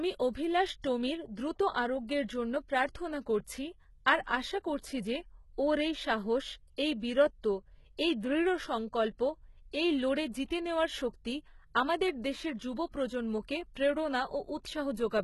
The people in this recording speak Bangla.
আমি অভিলাষ টোমির দ্রুত আরোগ্যের জন্য প্রার্থনা করছি, আর আশা করছি যে, ওর এই সাহস, এই বীরত্ব, এই দৃঢ়সংকল্প, এই লড়ে জিতে নেওয়ার শক্তি আমাদের দেশের যুব প্রজন্মকে প্রেরণা ও উৎসাহ যোগাবে।